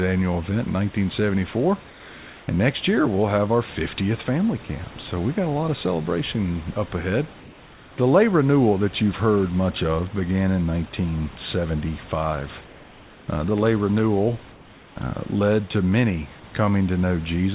annual event in 1974. And next year, we'll have our 50th family camp. So we got a lot of celebration up ahead. The lay renewal that you've heard much of began in 1975. Uh, the lay renewal uh, led to many coming to know Jesus.